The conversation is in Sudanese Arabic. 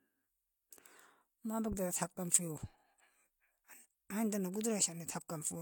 ما بقدر اتحكم فيهو، ما عندنا قدرة عشان نتحكم فيهو،